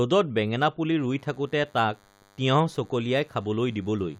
ৰদত বেঙেনা পুলি ৰুই থাকোঁতে তাক তিয়ঁহ চকলিয়াই খাবলৈ দিবলৈ